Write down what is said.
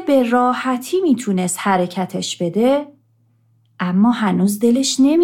به راحتی میتونست حرکتش بده اما هنوز دلش